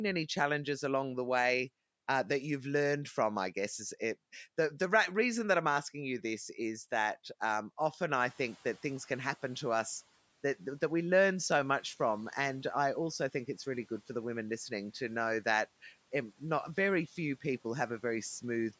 any challenges along the way uh, that you've learned from, I guess, is it, the the ra- reason that I'm asking you this is that um, often I think that things can happen to us that that we learn so much from, and I also think it's really good for the women listening to know that um, not very few people have a very smooth